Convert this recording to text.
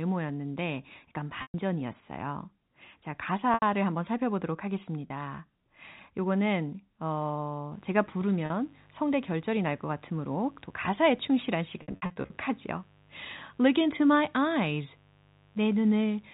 외모였는데 약간 반전이었어요. 자, 가사를 한번 살펴보도록 하겠습니다. 요거는 어, 제가 부르면 성대 결절이 날 것 같으므로 또 가사에 충실한 시간 갖도록 하지요. Look into my eyes. 내 눈을